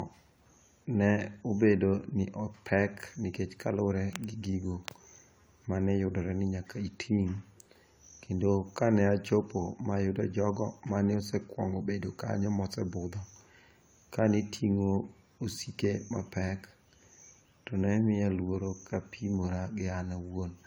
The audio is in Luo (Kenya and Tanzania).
ne obedo ni opek nikech kaluwore gi gigo maneyudore ni nyaka iting' kendo kane achopo mayudo jogo mane osekuongo bedo kanyo mosebudho, kane ting'o osike mapek, to ne miya luoro kapimora gi an awuon